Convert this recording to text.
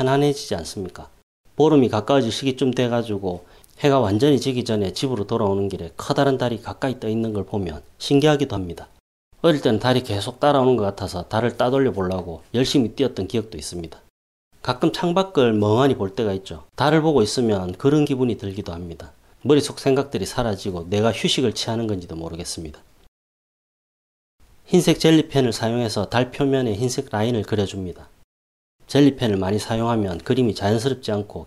편안해지지 않습니까? 보름이 가까워질 시기쯤 돼가지고 해가 완전히 지기 전에 집으로 돌아오는 길에 커다란 달이 가까이 떠 있는 걸 보면 신기하기도 합니다. 어릴 때는 달이 계속 따라오는 것 같아서 달을 따돌려 보려고 열심히 뛰었던 기억도 있습니다. 가끔 창밖을 멍하니 볼 때가 있죠. 달을 보고 있으면 그런 기분이 들기도 합니다. 머릿속 생각들이 사라지고 내가 휴식을 취하는 건지도 모르겠습니다. 흰색 젤리펜을 사용해서 달 표면에 흰색 라인을 그려줍니다. 젤리펜을 많이 사용하면 그림이 자연스럽지 않고